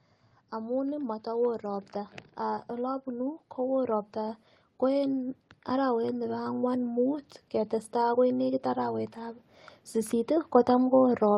amunii motowo ropta. Ah ole obunuu kowoo ropta en arawet nebo angwan, mut ketestai akoi nekit arawetab sisit kotam kowoo